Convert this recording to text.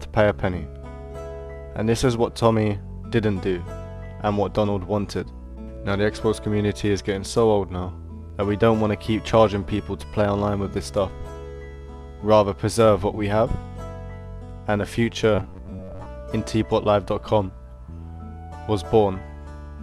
to pay a penny. And this is what Tommy didn't do, and what Donald wanted. Now the Xbox community is getting so old now, that we don't want to keep charging people to play online with this stuff. Rather preserve what we have, and a future in teapotlive.com was born